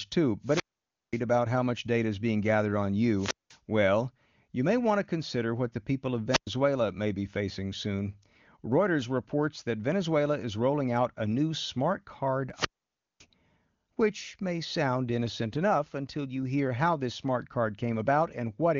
too. about how much data is being gathered on you, well, you may want to consider what the people of Venezuela may be facing soon. Reuters reports that Venezuela is rolling out a new smart card which may sound innocent enough until you hear how this smart card came about and what